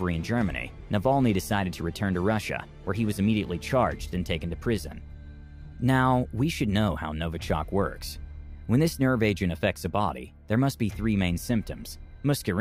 in Germany, Navalny decided to return to Russia, where he was immediately charged and taken to prison. Now, we should know how Novichok works. When this nerve agent affects a body, there must be three main symptoms muscarinic,